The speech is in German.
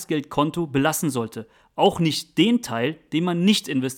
Tagesgeldkonto belassen sollte, auch nicht den Teil, den man nicht investiert,